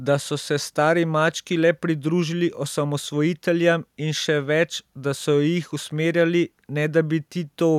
Da so se stari mački le pridružili osamosvojiteljem, in še več, da so jih usmerjali, ne da bi ti to